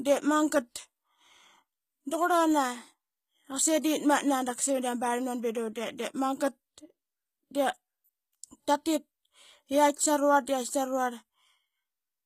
De magat da qurluna i qasi da qitmatna suni ama barlim nun, diip magat da qiatit i qiait saruarda qiait saruarl